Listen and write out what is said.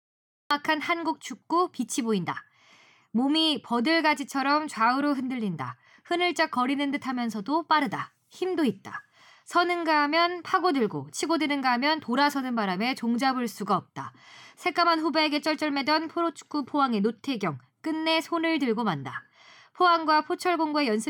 막막한 한국 축구 빛이 보인다. 몸이 버들가지처럼 좌우로 흔들린다. 흐늘짝 거리는 듯 하면서도 빠르다. 힘도 있다. 서는가 하면 파고들고 치고드는가 하면 돌아서는 바람에 종잡을 수가 없다. 새까만 후배에게 쩔쩔매던 프로축구 포항의 노태경 끝내 손을 들고 만다. 포항과 포철공고의 연습